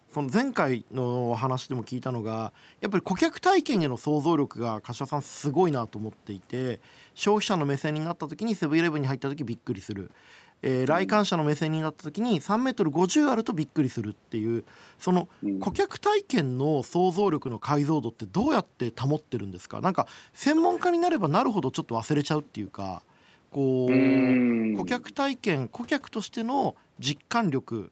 その前回のお話でも聞いたのが、やっぱり顧客体験への想像力が柏さんすごいなと思っていて、消費者の目線になった時にセブンイレブンに入った時びっくりする。えー、来館者の目線になった時に3メートル50あるとびっくりするっていう、その顧客体験の想像力の解像度ってどうやって保ってるんですかなんか専門家になればなるほどちょっと忘れちゃうっていうか、こう、顧客体験、顧客としての実感力、